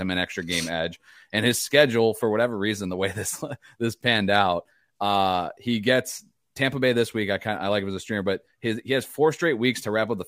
him an extra game edge. And his schedule, for whatever reason, the way this this panned out, uh, he gets Tampa Bay this week. I kind I like him as a streamer, but his, he has four straight weeks to wrap up the